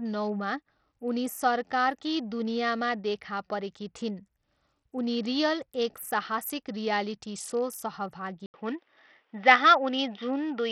नौमा, उनी सरकार की दुनियाँमा देखा परेकी थिइन्। उनी रियल एक साहसिक रियलिटी सो सहभागी हुन्, जहाँ उनी जुन दुई